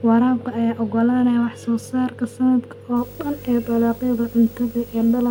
Waraabka ayaa ogolaanaya wax soo saarka sanadka oo dhan ee dalagyada cuntada ee